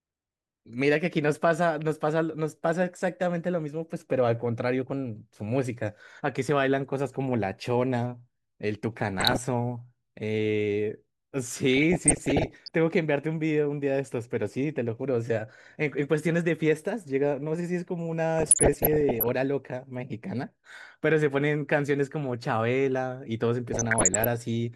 Mira que aquí nos pasa, nos pasa, nos pasa exactamente lo mismo, pues, pero al contrario con su música. Aquí se bailan cosas como la chona, el tucanazo. eh, sí, sí, sí. Tengo que enviarte un video un día de estos, pero sí, te lo juro. O sea, en, en cuestiones de fiestas, llega, no sé si es como una especie de hora loca mexicana, pero se ponen canciones como Chabela y todos empiezan a bailar así.